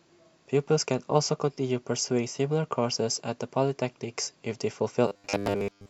pupils can also continue pursuing similar courses at the polytechnics if they fulfil academic